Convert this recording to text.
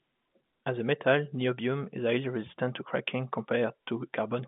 As a metal, niobium is highly resistant to cracking compared to